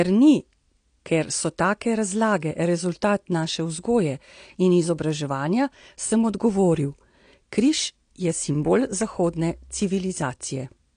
ni, ker so take 'razlage' rezultat naše vzgoje in izobraževanja, sem odgovoril: 'Križ je simbol zahodne civilizacije.